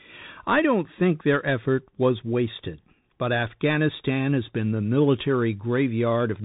I don't think their effort was wasted but Afghanistan has been the military graveyard of